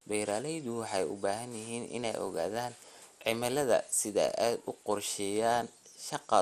Beeralayda waxay u baahan yihiin inay ogaadaan cimilada si ay u qorsheeyaan shaqadooda.